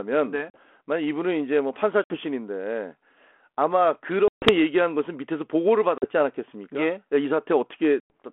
네. 만약 이분은 이제 뭐 판사 출신인데 아마 그렇게 얘기한 것은 밑에서 보고를 받았지 않았겠습니까? 예. 야, 이 사태 어떻게